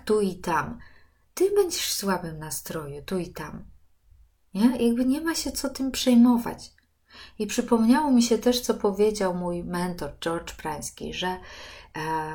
Tu i tam. Ty będziesz w słabym nastroju, tu i tam. Nie? Jakby nie ma się co tym przejmować. I przypomniało mi się też, co powiedział mój mentor George Prański, że e,